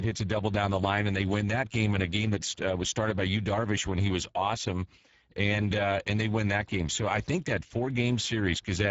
hits a double down the line, and they win that game in a game that uh, was started by Yu Darvish when he was awesome, and uh, and they win that game. So I think that four game series because that